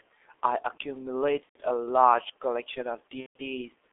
I accumulated a large collection of dvds